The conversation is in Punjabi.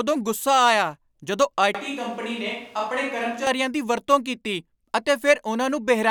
ਉਦੋਂ ਗੁੱਸਾ ਆਇਆ ਜਦੋਂ ਆਈ.ਟੀ. ਕੰਪਨੀ ਨੇ ਆਪਣੇ ਕਰਮਚਾਰੀਆਂ ਦੀ ਵਰਤੋਂ ਕੀਤੀ ਅਤੇ ਫਿਰ ਉਨ੍ਹਾਂ ਨੂੰ ਬੇਰਹਿਮੀ